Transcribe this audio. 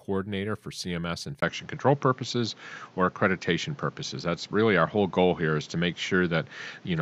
coordinator for CMS infection control purposes or accreditation purposes. That's really our whole goal here is to make sure that, you know,